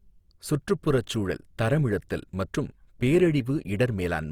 சுற்றுப்புறச் சூழல் தரமிழத்தல் மற்றும் பேரழிவு இடர் மேலாண்மை